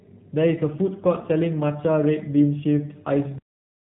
there is a food court selling Matcha Red Bean Shaved Ice